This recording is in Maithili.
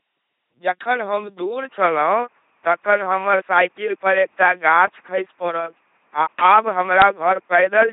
जखन हम दूर छलहुँ तखन हमर साइकिल पर एकटा गाछ खसि पड़ल आ आब हमरा घर पैदल